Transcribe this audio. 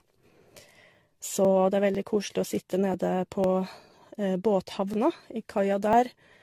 Så det er veldig koselig å sitte nede på båthavna, i kaia der,